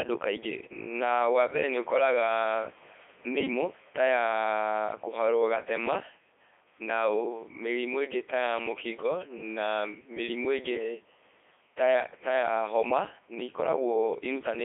andũ kaingĩ. Na wambere nĩũkoraga mĩrimũ ta ya kũharwo gatema, na mĩrimũ ĩngĩ ta ya mũkingo na mĩrimũ ĩngĩ ta ya, ta ya homa nĩikoragwo ĩrutanĩtwo